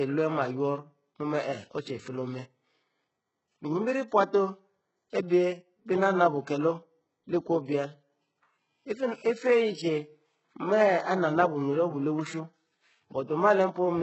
lehlu onna yurro miel arieh ofieh ma beynne bie rie puteoh abie bnap-napb okile ikowu oble kilu, mu ahiel nap-napb okilu lehushu